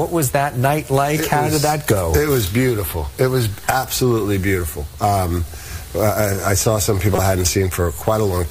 What was that night like? It How was, did that go? It was beautiful. It was absolutely beautiful. Um, I, I, saw some people I hadn't seen for quite a long